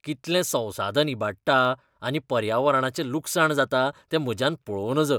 कितलें संसाधन इबाटडा आनी पर्यावरणाचें लुकसाण जाता तें म्हज्यान पळोवं नज